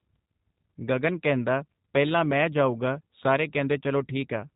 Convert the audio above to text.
ਗਗਨ ਕਹਿੰਦਾ ਪਹਿਲਾਂ ਮੈਂ ਜਾਊਗਾ ਸਾਰੇ ਕਹਿੰਦੇ ਚਲੋ ਠੀਕਆ.